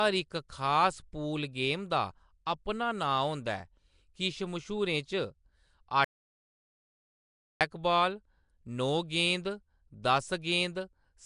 हर इक खास pool game दा अपना नांऽ होंदा ऐ ; किश मश्हूरें च ब्लैकबॉल, नौ गेंद, दस गेंद,